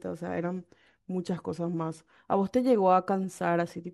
o sea, eran muchas cosas más. ¿A vos te llegó a cansar, así, tipo,